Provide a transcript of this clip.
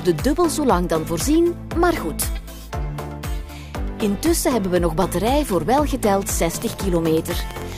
dubbel zo lang dan voorzien, maar goed. Intussen hebben we nog batterij voor welgeteld 60 kilometer.